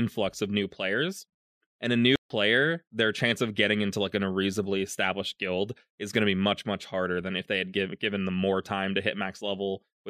influx of new players. And a new player, their chance of getting into like an, a reasonably established guild is going to be much, much harder than if they had give, given them more time to hit max level with